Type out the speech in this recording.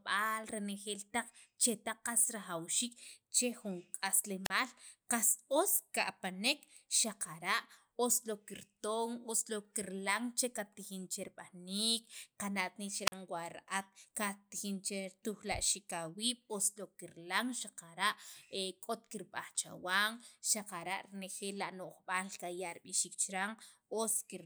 renejeel taq chetaq qas rajawxiik che jun k'aslemaal qas otz kapanek xaqara' ost lon kirton ost lon kirilan che kattijin che rib'aniik qana't nichiran wa ra'at kattijin che ritujla'xiik awiib' ost lon kirilan xaqara e k'ot kirb'aj chawan xaqara' renejeel ano'jb'aal qaya' rib'ixiik chiran os